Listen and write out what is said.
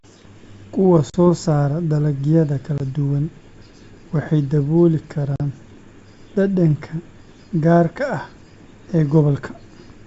Kuwa soo saara dalagyada kala duwan waxay dabooli karaan dhadhanka gaarka ah ee gobolka.